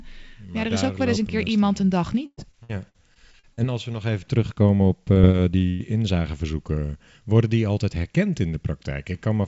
ja, er is ook wel eens een keer iemand een dag niet. Ja, en als we nog even terugkomen op eh, die inzageverzoeken, worden die altijd herkend in de praktijk? Ik kan me